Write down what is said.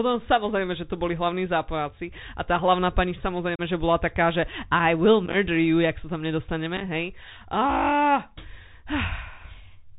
potom samozrejme, že to boli hlavní záporáci. A tá hlavná pani samozrejme, že bola taká, že I will murder you, jak sa tam nedostaneme, hej.